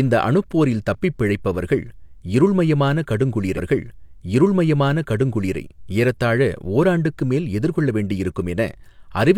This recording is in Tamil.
இந்த அணுப்போரில் தப்பிப் பிழைப்பவா்கள் இருள்மயமான கடுங்குளிரை ஏறத்தாழ ஓராண்டுக்கு மேல் எதிா்கொள்ள வேண்டியிருக்கும் என